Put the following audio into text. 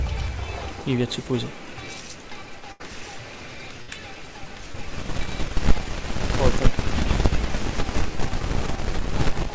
Il vient de se poser.